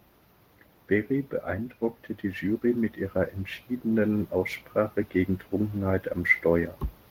Berry beeindruckte die Jury mit ihrer entschiedenen Aussprache gegen Trunkenheit am Steuer.